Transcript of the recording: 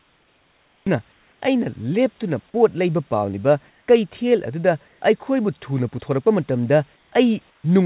ꯑꯗꯨꯅ ꯑꯩꯅ ꯂꯦꯞꯇꯨꯅ ꯄꯣꯠ ꯂꯩꯕ ꯄꯥꯝꯂꯤꯕ ꯀꯩꯊꯦꯜ ꯑꯗꯨꯗ ꯑꯩꯈꯣꯏꯕꯨ ꯊꯨꯅ ꯄꯨꯊꯣꯔꯛꯄ ꯃꯇꯝꯗ ꯑꯩ